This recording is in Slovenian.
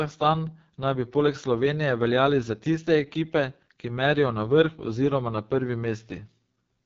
Kazahstan naj bi poleg Slovenije veljali za tiste ekipe, ki merijo na vrh oziroma na prvi mesti.